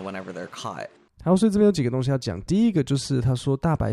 whenever they're caught. 好，所以这边有几个东西要讲。第一个就是他说大白